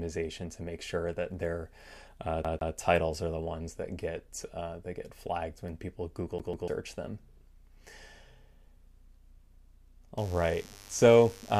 optimization to make sure that they're uh, titles are the ones that get uh, get flagged when people Google search them. All right, so um,